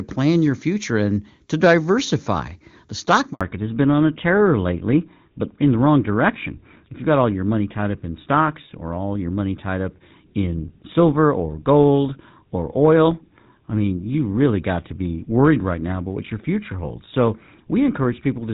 plan your future and to diversify. The stock market has been on a terror lately, but in the wrong direction. If you've got all your money tied up in stocks or all your money tied up in silver or gold or oil, I mean, you really got to be worried right now about what your future holds. So, we encourage people to